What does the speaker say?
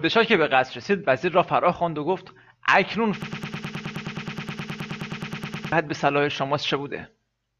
پادشاه که به قصر رسید وزیر را فراخواند و گفت:اکنون میدهد به صلاح شماست چه بوده